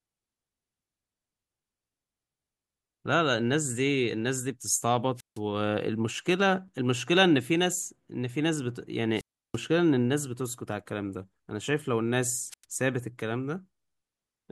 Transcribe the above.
لا لا الناس دي الناس دي بتستعبط والمشكلة المشكلة ان في ناس ان في ناس بت... يعني المشكلة ان الناس بتسكت على الكلام ده انا شايف لو الناس سابت الكلام ده